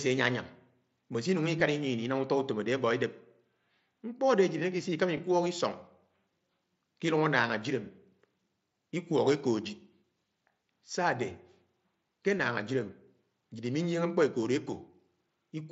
ese eñyám ányám mbón si ji nuñgo ókèala inyie ini inọm úfo ùfóm ade ebó édép. Ñkpọ́ ádé ájid inéké si-ikámá ikwók isóng ké ilúng ánnáng ájid em Sá-adé ke ánnáng ájid, ájid imiényieñge ñkpó ekoodé ekó ikwók